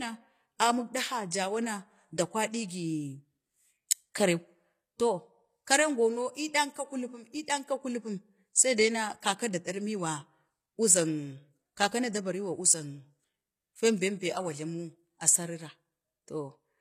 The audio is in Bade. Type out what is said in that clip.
na aminik ɗaha jawana da kwadigii, karew, to karen go no ɗanka, kəlupum, ee ɗanka kəlupum see sai na kaka da ɗarmiwa uzang kaka na da bariwa uzang feem bembe awaruma sarara, to